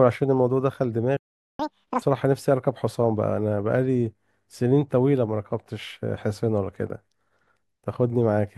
عشان الموضوع دخل دماغي انا بصراحه نفسي اركب حصان بقى انا بقالي سنين طويله ما ركبتش آه، حصان ولا كده تاخدني معاك